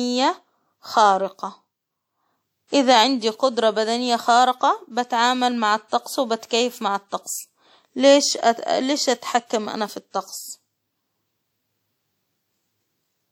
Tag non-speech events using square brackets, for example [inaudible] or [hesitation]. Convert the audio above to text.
خارقة، إذا عندي قدرة بدنية خارقة بتعامل مع الطقس، وبتكيف مع الطقس، ليش ليش اتحكم [hesitation] في الطقس؟